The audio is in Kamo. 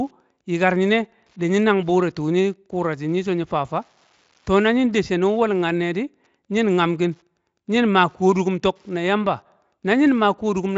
wu di̱ nyi̱ nan buure̱ tu̱u̱ nyi ku̱ra shi̱ nyi so nyi fa fa to, na nyi̱n de she̱nu̱ nwe̱l nyanne̱ di̱ yi̱n nyamki̱n yin ma kuwo̱ du̱ku̱m tok na yamba, na yin ma kuwo du̱ku̱m